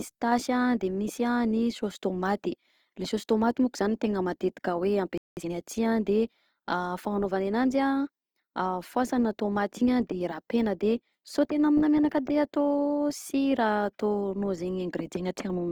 pistasy a, de misy a ny saosy tomaty, ny saosy tomaty monko zany tegna matetiky hoe ampiasagnay aty, de fagnanaovanay ananjy an, foasana tomaty igny de rapegna de saotena aminà menaka de atao sira, ataonao zegny ingrendient gne tianao atao